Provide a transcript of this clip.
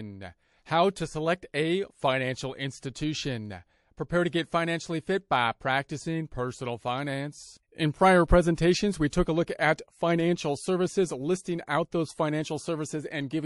How to Select a Financial Institution. Prepare to get financially fit by practicing personal finance. In prior presentations, we took a look at financial services, listing out those financial services and giving